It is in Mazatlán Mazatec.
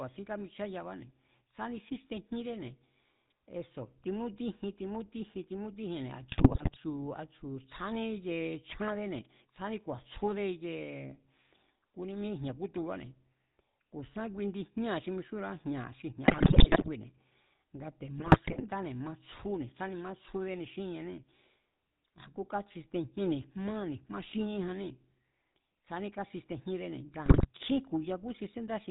ku̱a̱sín kámichayaabáne, tsjáde xíxtejíndéne̱, eso̱ timútíjin, timútíjjinne̱ a̱chu̱a, a̱chu̱ tsjáni íkie chjándéne̱. tsjádé ku̱a̱tsjúdé ikiee kúnímí jña̱ kútúbáne̱, ku̱ sa kui indi jñáa̱ xi mixúnra̱á jña̱ xi jña̱ aní i̱sákuine̱ nga te̱ ma sendáne̱ matsjúne̱ tsjáni mátsjúdéni xíniené, a̱ngú káxitejín ni̱jmá, ni̱jmá xíniejanné, tsjádé káxitejíndéne̱, nga nkjín jku̱ya kúsin séndá xi